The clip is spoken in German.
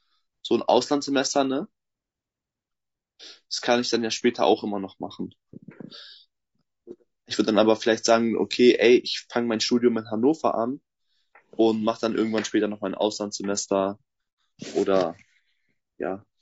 so ein Auslandssemester, ne? Das kann ich dann ja später auch immer noch machen. Ich würde dann aber vielleicht sagen, okay, ey, ich fange mein Studium in Hannover an und mache dann irgendwann später noch mein Auslandssemester oder ja,